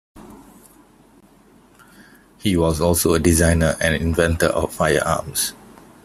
He was also a designer and inventor of firearms.